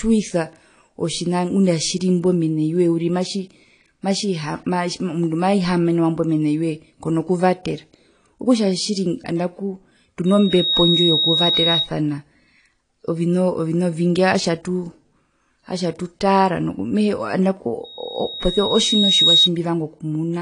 otjiusa otjina ngunda atjiri mbo mene yoye uriri matji matji haamwa omundu maihamenwa mbo mene yoye kona kuvatera okutja tjiri andaku tuno mbepo ndjo yokuvaterasana ovinoo ovina ovingi atja tuu atja tutaara mehee andaku otji posia otjina otjiwa tjimbivanga okumuna